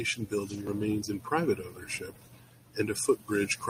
station building remains in private ownership, and a footbridge